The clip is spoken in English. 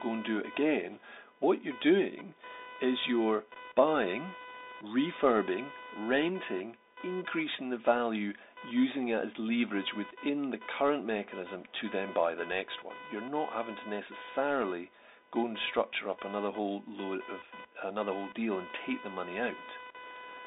go and do it again. What you're doing is you're buying, refurbing, renting, increasing the value, using it as leverage within the current mechanism to then buy the next one. You're not having to necessarily go and structure up another whole load of another whole deal and take the money out.